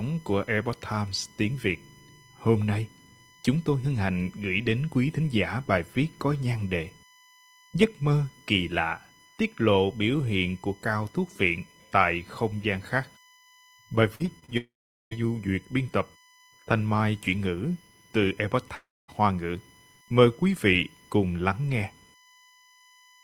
của Epoch Times tiếng Việt. Hôm nay, chúng tôi hân hạnh gửi đến quý thính giả bài viết có nhan đề Giấc mơ kỳ lạ tiết lộ biểu hiện của cao thuốc viện tại không gian khác. Bài viết do Du Duyệt biên tập, Thanh Mai chuyển ngữ từ Epoch Hoa ngữ. Mời quý vị cùng lắng nghe.